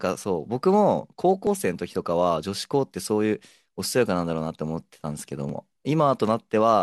かそう、僕も高校生の時とかは女子校ってそういうおしとやかなんだろうなって思ってたんですけども、今となっては